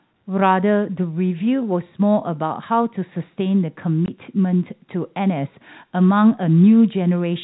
rather the review was more about how to sustain the commitment to N S among a new generation